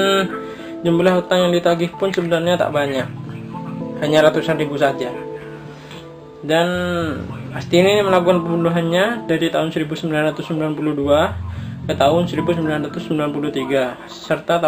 jumlah hutang yang ditagih pun sebenarnya tak banyak. Hanya ratusan ribu saja. Dan pasti ini melakukan pembunuhannya dari tahun 1992 ke tahun 1993 serta